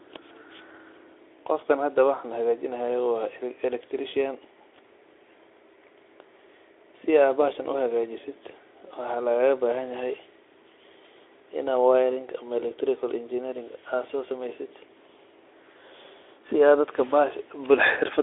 Qofkan hada waxan hagajini hayo wa electrician. Sii ad bahashan uhagajis waxa lagabahan yahay in ad wayar ama electrical engineering ad sosameysid si aad dadka xirfadan